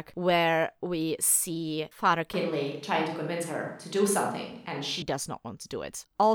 where we see Father Kinley trying to convince her to do something, and she does not want to do it.